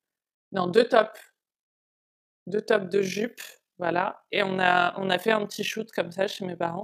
Non, deux tops. Deux tops, de jupes. Voilà. Et on a, on a fait un petit shoot comme ça chez mes parents.